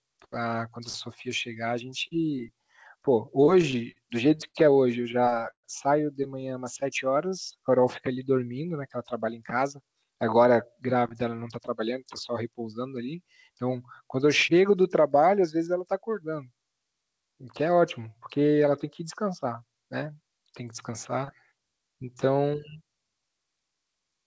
pra quando a Sofia chegar, a gente pô, hoje, do jeito que é hoje, eu já saio de manhã umas sete horas. a Carol fica ali dormindo, né, que ela trabalha em casa. Agora, grávida, ela não está trabalhando, tá só repousando ali. Então, quando eu chego do trabalho, às vezes ela está acordando, o que é ótimo, porque ela tem que descansar, né, tem que descansar. Então,